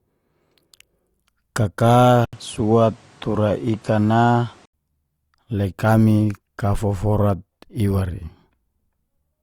Ka ka suat tura ika a, le kami kafoforat iwa re.